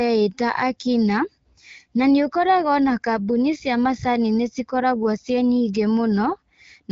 nĩreĩta Akina, na nĩũkoraga ona kambuni cia macani nĩcikoragwo ciĩ nyingĩ mũno,